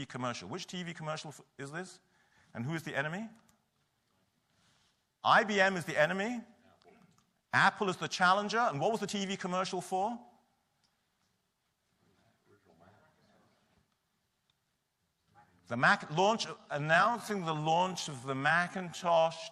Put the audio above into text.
commercial. Which TV commercial is this? And who is the enemy? IBM is the enemy. Apple, is the challenger. And what was the TV commercial for? The Mac launch, announcing the launch of the Macintosh,